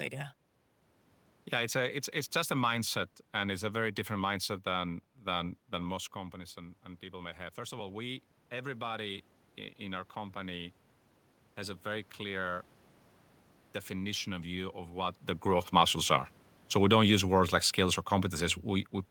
bigger? Yeah, it's a it's it's just a mindset, and it's a very different mindset than than than most companies and, and people may have. First of all, we everybody in our company has a very clear definition of you of what the growth muscles are. So we don't use words like skills or competencies. We we